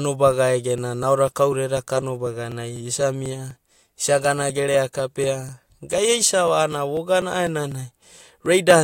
kanobaga egenai, naoda kaudada eda kanobaganai isamia isa ganagere'a kapea. Gai eisa va vogana a'aenanai reidas